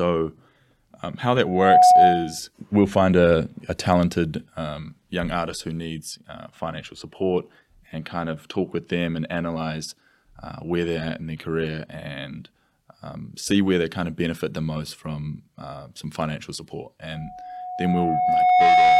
So um, how that works is we'll find a, a talented um, young artist who needs uh, financial support and kind of talk with them and analyze uh, where they're at in their career and um, see where they kind of benefit the most from uh, some financial support. And then we'll like build a